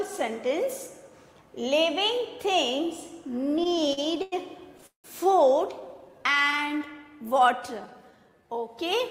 sentence living things need food and water okay